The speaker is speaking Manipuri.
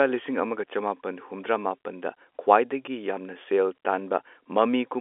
ꯂꯤꯁꯤꯡ ꯑꯃꯒ ꯆꯃꯥꯄꯟ ꯍꯨꯝꯗ꯭ꯔꯥ ꯃꯥꯄꯟꯗ ꯈ꯭ꯋꯥꯏꯗꯒꯤ ꯌꯥꯝꯅ ꯁꯦꯜ ꯇꯥꯟꯕ ꯃꯃꯤꯀꯨꯝꯍꯩ